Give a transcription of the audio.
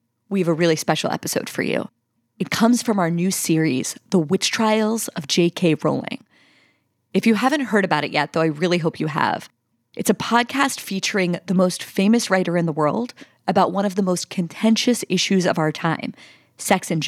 we have a really special episode for you. It comes from our new series, The Witch Trials of J.K. Rowling. If you haven't heard about it yet, though, I really hope you have. It's a podcast featuring the most famous writer in the world about one of the most contentious issues of our time sex and